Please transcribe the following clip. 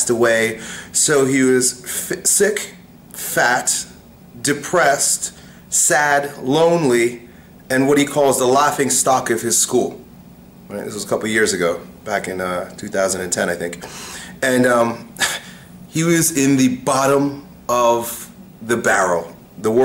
away. So he was sick, fat, depressed, sad, lonely, and what he calls the laughing stock of his school. Right? This was a couple years ago, back in uh, 2010, I think. And um, he was in the bottom of the barrel, the